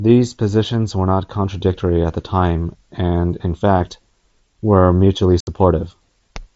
These positions were not contradictory at the time and, in fact, were mutually supportive.